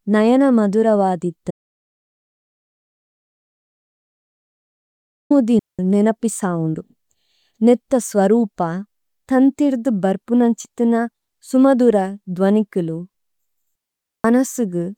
നയന മദുരവാദിത്തന കൌമുദിനു നിനപ്പിസാഊംഡു। നിത്ത സ്വരൂപാ തംതിരദ്ദ ബര്പുനംചിത്തന സുമധൂര ദ്വാനികലു, മനസിഗു